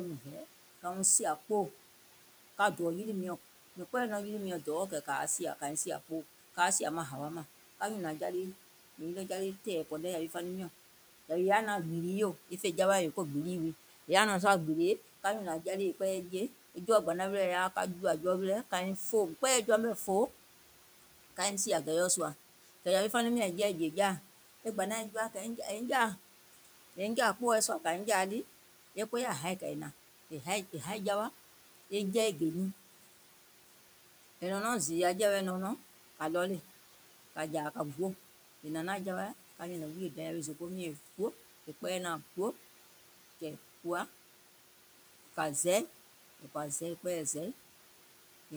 mìŋ hɛ̀ɛ ka miŋ sìȧ kpoò, ka dɔ̀ɔ̀ yilì miɔ̀ŋ, mìŋ kpɛɛyɛ̀ yilì miɔ̀ŋ dɔ̀ɔ kaiŋ sìȧ kpoòi, kaa sìȧ maŋ hȧwa mȧŋ ka nyùnȧŋ ja lii tɛ̀ɛ̀pɔ̀nɛ yȧwi faniŋ miɔ̀ŋ, kɛ̀ è yaȧ naȧŋ gbììlìi yò, e fè jawaì, ko gbììlìi wii, è yaȧ nɔ̀ŋ sùȧ gbììlì ka nyùnȧŋ ja lii è kpɛɛyɛ̀iŋ jèe, e jɔɔ gbȧnaŋ wilɛ̀ yaȧa ka jùȧ jɔɔ wilɛ̀ kaiŋ foò, mìŋ kpɛɛyɛ̀ jɔɔ wilɛ̀ fòo, kaiŋ sìȧ gɛ̀iɔ̀ sùȧ, kɛ̀ yȧwi faniŋ miɔ̀ŋ jɛi è jè jaȧ, e gbȧnaȧŋ joȧ kaiŋ jȧȧ, èiŋ jȧȧ kpoòɛ̀ sùȧ kȧiŋ jȧȧ ɗì, e koya haì kɛ̀ è hnȧŋ, è haì jawa, e jɛi gè nyiiŋ, è nɔ̀ŋ nɔŋ zììyȧ jɛ̀wɛ̀ nɔɔnɔŋ, kȧ ready, kȧ jȧȧ kȧ guò, è hnȧŋ naȧŋ jawaì ka nyɛ̀nɛ̀ŋ wuìyè bìa yȧwi zòòbɔɔŋ miɔ̀ŋ e guò, è kpɛɛyɛ̀ naȧŋ gùo, e ka e zɛì, è kpɛɛyɛ̀ zɛ̀i, è